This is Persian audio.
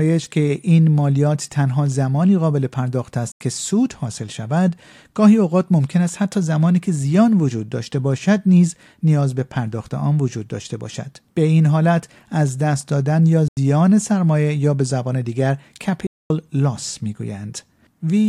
رایج که این مالیات تنها زمانی قابل پرداخت است که سود حاصل شود گاهی اوقات ممکن است حتی زمانی که زیان وجود داشته باشد نیز نیاز به پرداخت آن وجود داشته باشد به این حالت از دست دادن یا زیان سرمایه یا به زبان دیگر کپیتال لاس میگویند وی